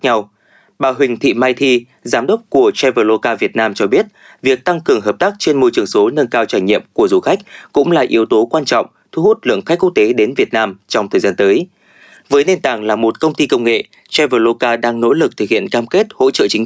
nhau. Bà Huỳnh Thị Mai Thi, giám đốc của Traveloka Việt Nam cho biết, việc tăng cường hợp tác trên môi trường số nâng cao trải nghiệm của du khách cũng là yếu tố quan trọng thu hút lượng khách quốc tế đến Việt Nam trong thời gian tới. Với nền tảng là một công ty công nghệ, Traveloka đang nỗ lực thực hiện cam kết hỗ trợ chính